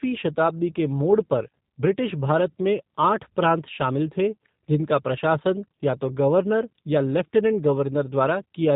शताब्दी के मोड़ पर, ब्रिटिश भारत में आठ प्रांत शामिल थे, जिनका प्रशासन या तो गवर्नर या लेफ़्टिनेंट गवर्नर द्वारा किया